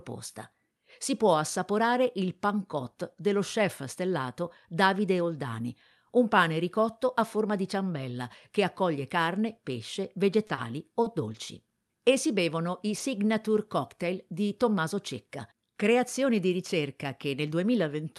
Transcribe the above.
proposta. Si può assaporare il pancot dello chef stellato Davide Oldani, un pane ricotto a forma di ciambella che accoglie carne, pesce, vegetali o dolci. E si bevono i Signature Cocktail di Tommaso Cecca, Creazioni di ricerca che nel 2021